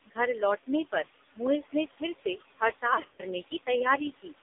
घर लौटने पर, मुइज़ ने फिर से हड़ताल करने की तैयारी की।